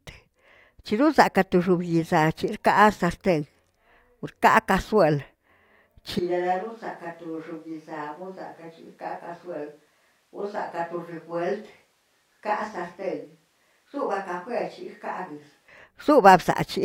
cheruꞌur zakaꞌ toxob yezaꞌchelꞌkaꞌar sartey, porkaꞌa kasuel, chirararo lsakaꞌ to xobyezaꞌ gol saꞌkachirka kasuel, osakaꞌ toxekwelt, kaꞌa sarten, subakafe chigkaguiz suba bsaꞌachix